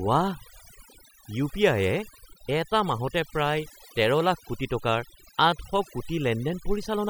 বাহ! ইউ.পি.আই.য়ে এটা মাহতে প্ৰায় ১৩ লাখ কোটি টকাৰ ৮০০ কোটি লেনদেন পৰিচালনা